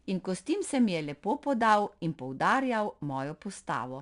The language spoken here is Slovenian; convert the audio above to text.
In kostim se mi je lepo podal in poudarjal mojo postavo.